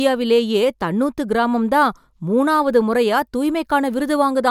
இந்தியாவிலேயே தன்னூத்து கிராமம் தான் மூணாவது முறையா தூய்மைக்கான விருது வாங்குதாம்!